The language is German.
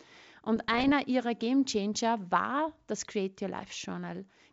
Und einer ihrer Game Changer war das Create Your Life Journal.